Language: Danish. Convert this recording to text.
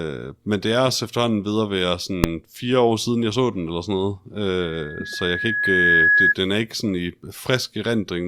men det er også efterhånden videre ved at sådan fire år siden, jeg så den, eller sådan noget. Øh, så jeg kan ikke, øh, det, den er ikke sådan i frisk erindring